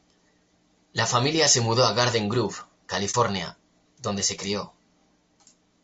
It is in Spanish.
La familia se mudó a Garden Grove, California, donde se crio.